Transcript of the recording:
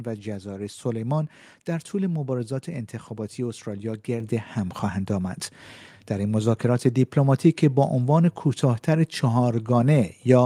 و جزایر سلیمان در طول مبارزات انتخاباتی استرالیا گرد هم خواهند آمد. در این مذاکرات دیپلماتیک که با عنوان کوتاهتر چهارگانه یا